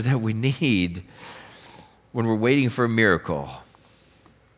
that we need, when we're waiting for a miracle.